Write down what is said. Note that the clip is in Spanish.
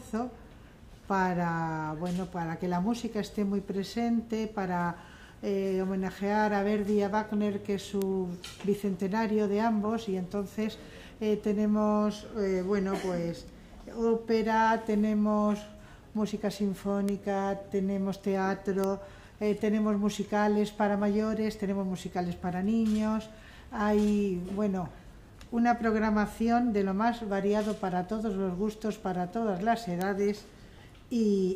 para, bueno, para que la música esté muy presente, para eh, homenajear a Verdi y a Wagner, que es su bicentenario de ambos, y entonces eh, tenemos, eh, bueno, pues ópera, tenemos música sinfónica, tenemos teatro, tenemos musicales para mayores, tenemos musicales para niños, hay, bueno, una programación de lo más variado para todos los gustos, para todas las edades y,